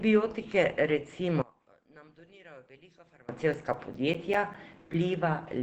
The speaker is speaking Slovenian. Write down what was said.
Antibiotike, recimo, nam donirajo velika farmacevtska podjetja, Pliva,